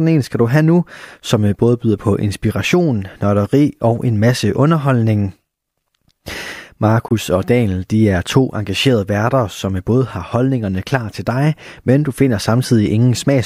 en skal du have nu, som øh, både byder på inspiration, nørderi og en masse underholdning. Markus og Daniel, de er to engagerede værter, som både har holdningerne klar til dig, men du finder samtidig ingen